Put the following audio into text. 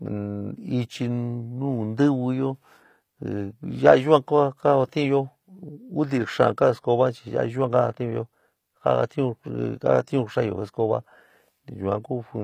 iehí no ntiyiyo, yoba yua ko kajotionyo util kadi ga escoba chii yo yua kajotionyo, kajotian xaa yo escoba te yua ku